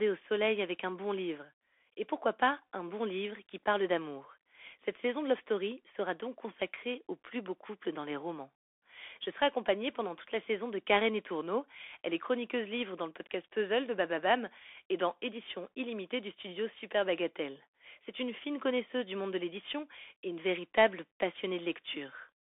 au soleil avec un bon livre Et pourquoi pas un bon livre qui parle d'amour Cette saison de Love Story sera donc consacrée aux plus beaux couples dans les romans. Je serai accompagnée pendant toute la saison de Karen Etourneau. Elle est chroniqueuse livre dans le podcast Puzzle de Bababam et dans Édition illimitée du studio Super Bagatelle. C'est une fine connaisseuse du monde de l'édition et une véritable passionnée de lecture.